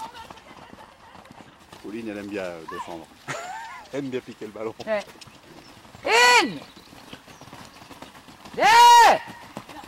Pauline, elle aime bien euh, défendre. elle aime bien piquer le ballon. Ouais. Une Deux